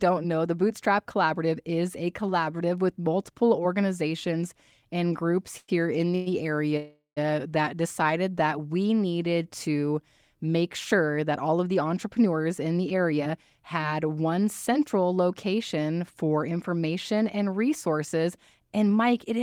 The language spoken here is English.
don't know, the Bootstrap Collaborative is a collaborative with multiple organizations and groups here in the area that decided that we needed to make sure that all of the entrepreneurs in the area had one central location for information and resources and Mike, it